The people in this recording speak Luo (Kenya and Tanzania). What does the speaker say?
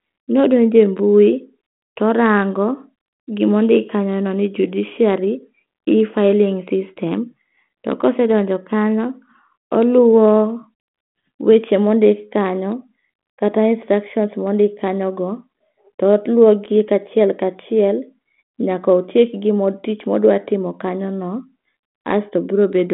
ni odonje mbui to orango gima ondik kanyono ni judiciary e filling system to kosedonjo kanyo oluwo weche ma ondik kanyo kata instructions mondik kanyogo toluo gik achiel kachiel nyaka otiek gima tich modwatimo kanyono asto biro bedo